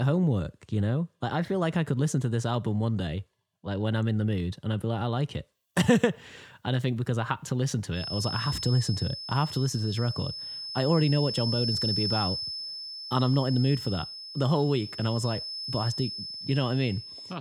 homework, you know? Like I feel like I could listen to this album one day, like when I'm in the mood, and I'd be like, I like it. and I think because I had to listen to it, I was like, I have to listen to it. I have to listen to this record. I already know what Jon Boden's going to be about, and I'm not in the mood for that the whole week. And I was like, but I still, you know what I mean? That's